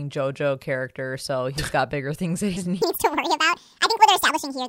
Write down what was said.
JoJo character, so he's got bigger things that he's he needs to worry about. I think what they're establishing here,